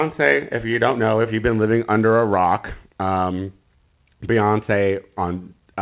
Beyonce, if you don't know, if you've been living under a rock, um, Beyonce on